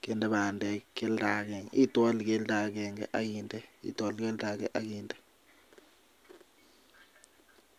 kende. Itwali keldo agenge ak inde.